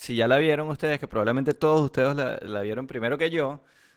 si ya la vieron ustedes, que probablemente todos ustedes la, la, vieron primero que yo,